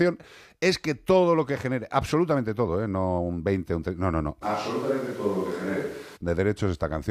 es que todo lo que genere, absolutamente todo, ¿eh? no un 20, no, no, no, absolutamente todo lo que genere de derechos esta canción